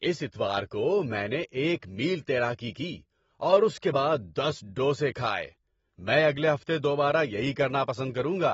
اس اتوار کو میں نے ایک میل تیراکی کی اور اس کے بعد دس ڈوسے کھائے۔ میں اگلے ہفتے دوبارہ یہی کرنا پسند کروں گا۔